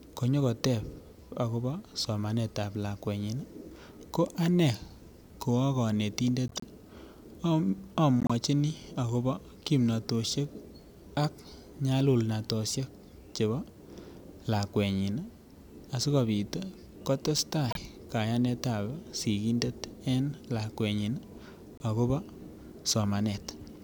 konyo koteb akobo somanetab lakwenyin ii ko anee ko oo konetindet ii omeochini akobo kimnotoshek ak nyalulnatoshek akobo lakwenyin ii asikopit kotesta kayanetab sigindet en lakwenyin akobo somanet.